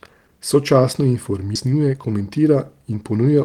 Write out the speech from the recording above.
Sočasno informira, pojasnjuje, komentira in ponuja